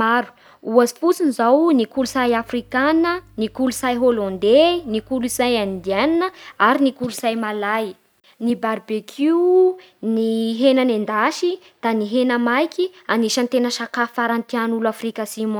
maro Ohatsy fotsiny zao ny kolotsay afrikana, ny kolotsay holande, ny kolotsay indienne, ary ny kolotsay malay Ny barbecue, ny hena nendasy, da ny hena maiky anisany tena sakafo tian'olo Afrika Atsimo